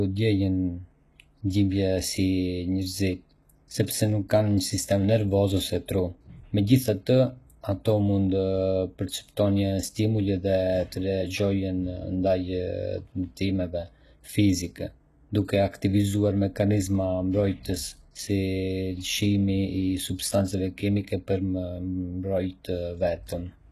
ndiejnë dhimbje si njerëzit, sepse nuk kanë një sistem nervor ose tru. Megjithatë, ato mund të perceptojnë stimuj edhe të reagojnë ndaj dëmtimeve fizike, duke aktivizuar mekanizma mbrojtës, si lëshimi i substancave kimike për me mbrojtë veten.